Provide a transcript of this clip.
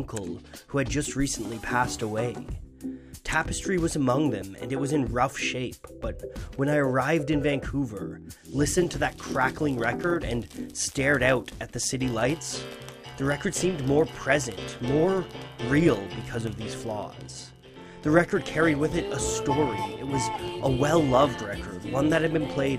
uncle who had just recently passed away. Tapestry was among them and it was in rough shape, but when I arrived in Vancouver, listened to that crackling record, and stared out at the city lights, the record seemed more present, more real because of these flaws. The record carried with it a story. It was a well loved record, one that had been played